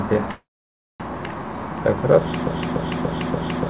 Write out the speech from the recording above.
Так, раз в сторону.